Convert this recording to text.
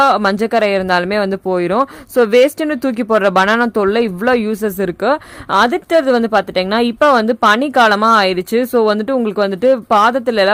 மஞ்சள் கரை இருந்தாலுமே வந்து போயிடும் ஸோ வேஸ்ட்டுன்னு தூக்கி போடுற பனானா தோலில் இவ்வளோ யூஸஸ் இருக்குது அடுத்தது வந்து பார்த்துட்டிங்கன்னா இப்போ வந்து பனிக்காலமாக ஆயிடுச்சு ஸோ வந்துட்டு உங்களுக்கு வந்துட்டு பாதத்துலலாம்